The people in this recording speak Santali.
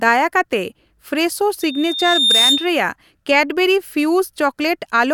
ᱫᱟᱭᱟ ᱠᱟᱛᱮ ᱯᱷᱨᱮᱥᱳ ᱥᱤᱜᱽᱱᱮᱪᱟᱨ ᱵᱨᱟᱱᱰ ᱨᱮᱭᱟᱜ ᱠᱮᱰᱵᱮᱨᱤ ᱯᱷᱤᱭᱩᱥ ᱪᱚᱠᱞᱮᱴ ᱟᱞᱚᱢ